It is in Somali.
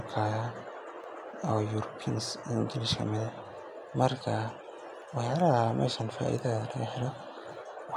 internet-ka lagu galo. Waxaa kale oo muuqata in la adeegsanayo si waxbarasho, shaqo iyo cilmi baaris ah. Dadka meesha jooga waxay u